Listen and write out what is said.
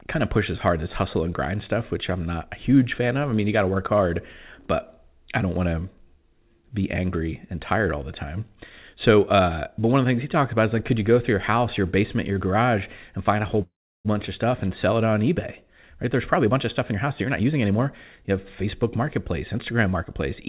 kind of pushes hard this hustle and grind stuff, which I'm not a huge fan of. I mean, you got to work hard, but I don't want to be angry and tired all the time. So, uh, but one of the things he talks about is like, could you go through your house, your basement, your garage, and find a whole bunch of stuff and sell it on eBay? Right? There's probably a bunch of stuff in your house that you're not using anymore. You have Facebook Marketplace, Instagram Marketplace,